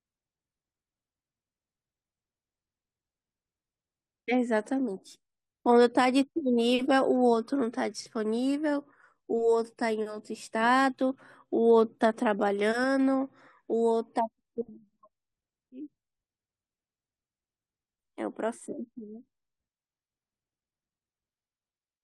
Exatamente. Quando está disponível, o outro não está disponível, o outro está em outro estado, o outro está trabalhando, o outro tá. É um processo, né?